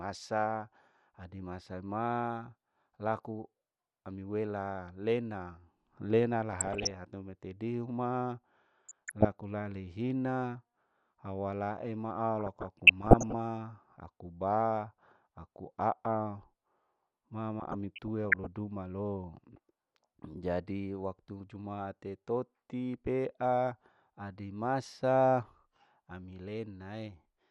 masa, adi masa ma laku ami wela lena, lena lehale hatumete diu ma laku lale hina hau walae laa laku aku mama, aku ba, aku aau mamau ami tue ami duma oo, jadi waktu tetoti pea adi masa ami lena'ee,